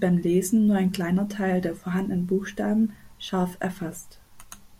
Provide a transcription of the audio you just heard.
beim Lesen nur ein kleiner Teil der vorhandenen Buchstaben scharf erfasst.